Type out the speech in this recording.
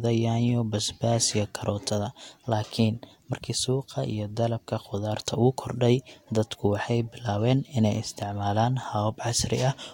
sida yaanyo, basbaas, iyo karootada. Laakiin markii suuqa iyo dalabka khudaarta uu kordhay, dadku waxay bilaabeen inay isticmaalaan habab casri ah